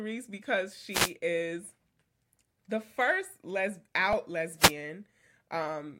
Sharice because she is the first les- out lesbian um,